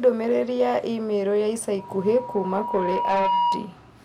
ndũmĩrĩri ya i-mīrū ya ica ikuhĩ kuuma kũrĩ Abdi